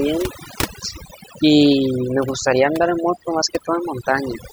bien y me gustaría andar en moto más que todo en montaña.